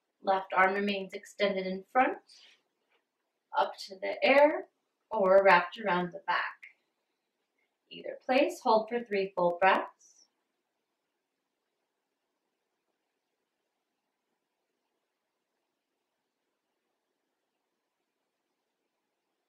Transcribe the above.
Left arm remains extended in front, up to the air, or wrapped around the back. Either place, hold for three full breaths.